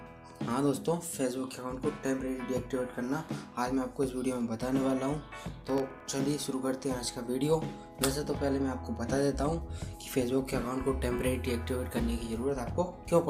हाँ दोस्तों फेसबुक के अकाउंट को टेम्परेरी डीएक्टिवेट करना आज मैं आपको इस वीडियो में बताने वाला हूँ तो चलिए शुरू करते हैं आज का वीडियो वैसे तो पहले मैं आपको बता देता हूँ कि फेसबुक के अकाउंट को टेम्परेरी डीएक्टिवेट करने की ज़रूरत आपको क्यों